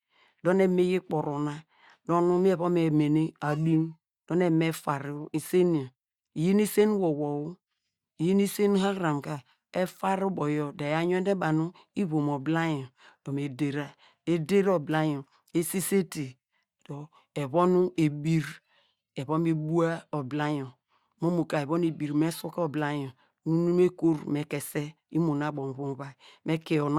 dor nu eyi mi kporona dor nu eva me mene aduin der nu eva me far isen yor, iyin esen nor nor- a iyin esen habram ka efare ubo yor dor eya yon de banu ivom obilainy yor dor me dein, edei obilainy yor esisele dor evon ebir eva me buwa obilainy yor omo ka evon ebir me suke obilainyo nunu me kor me kese imo nu abo mu ivom uvai me ku onu